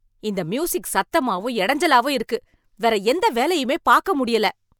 இந்த மியூசிக் சத்தமாவும் இடைஞ்சலாவும் இருக்கு. வேற எந்த வேலையுமே பார்க்க முடியல.